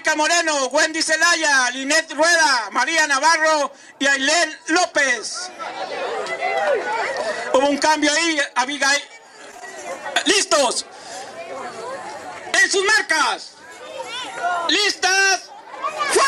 Moreno, Wendy Zelaya, Linet Rueda, María Navarro y Ailén López. Hubo un cambio ahí, Abigail. ¡Listos! ¡En sus marcas! ¡Listas!